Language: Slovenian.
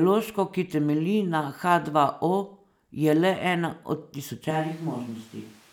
Biološko, ki temelji na ha dva o, je le ena od tisočerih možnosti.